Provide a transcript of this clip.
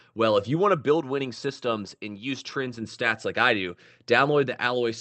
Well, if you want to build winning systems and use trends and stats like I do, download the Alloy